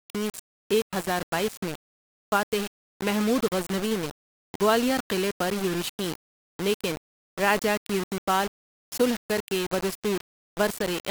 اکیس ایک ہزار بایس میں فاتح محمود غزنوی نے گوالیار قلعے پر یورش کی، لیکن راجہ کیرتی پال صلح کر کے بدستور بر سر